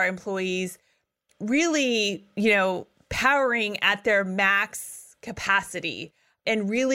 employees really, you know, powering at their max capacity and really,